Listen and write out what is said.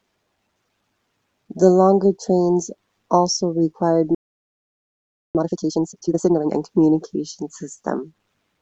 The longer trains also required modifications to the signalling and communication system.